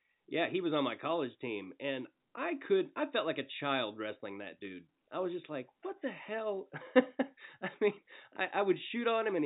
Yeah, he was on my college team and I could I felt like a child wrestling that dude. I was just like, what the hell? I mean, I, I, would shoot on him and